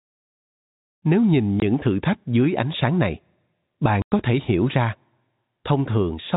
nếu nhìn những thử thách dưới ánh sáng này bạn có thể hiểu ra thông thường sau